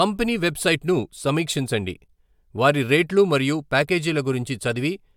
company వెబ్సైట్ను సమీక్షించండి, వారి రేట్లు మరియు ప్యాకేజీల గురించి చదివి,